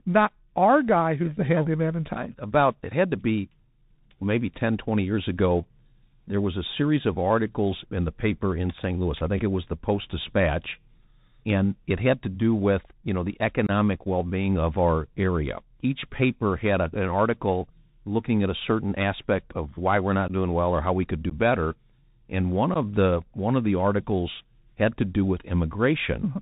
not our guy who's the handyman in town. About, it had to be maybe 10, 20 years ago, there was a series of articles in the paper in St. Louis. I think it was the Post Dispatch and it had to do with you know the economic well-being of our area. Each paper had a, an article looking at a certain aspect of why we're not doing well or how we could do better, and one of the one of the articles had to do with immigration. Uh-huh.